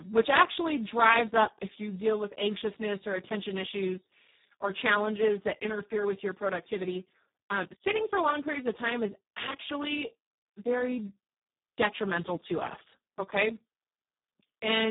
which actually drives up if you deal with anxiousness or attention issues or challenges that interfere with your productivity. Um, sitting for long periods of time is actually very detrimental to us. Okay. And